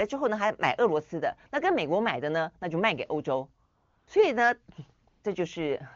了之后呢，还买俄罗斯的，那跟美国买的呢，那就卖给欧洲。所以呢，这就是